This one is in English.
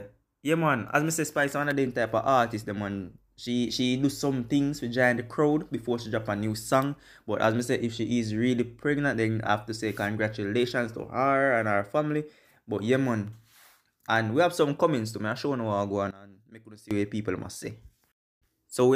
yeah man, as Mr. Spice one of them type of artist, the man she she do some things with Giant the Crowd before she drop a new song. But as me say, if she is really pregnant, then I have to say congratulations to her and her family. But yeah man. And we have some comments to me. I show you what going on and couldn't see what people must say. So we